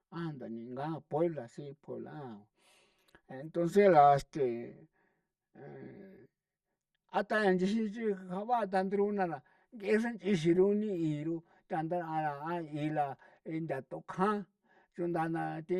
an ndaninga puebla si pola entonce la este ata nchexin nchi kjabaa tandruna la nk'e xra nch'i xiruni iru t'a ndar'a ra a ila e ntha tokjan chunda na thi